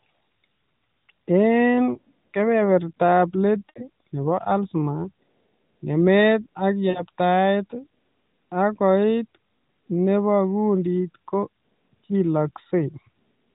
Eng keberbertab late neboo alzhemier ngemet ak yaptaet and koit nebaa kundit ko chilaksel